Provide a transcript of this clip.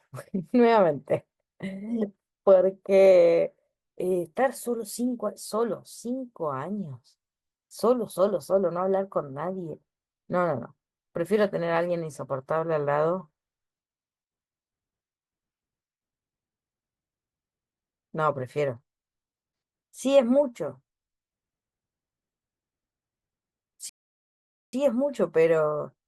nuevamente, porque eh, estar solo cinco, a- solo cinco años, solo, solo, solo, no hablar con nadie. No, no, no. Prefiero tener a alguien insoportable al lado. No, prefiero. Sí es mucho, sí es mucho, pero,